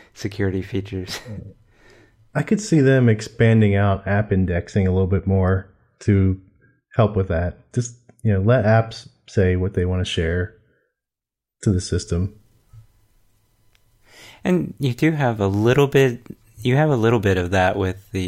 security features. I could see them expanding out app indexing a little bit more to help with that. Just you know, let apps say what they want to share to the system. And you do have a little bit. You have a little bit of that with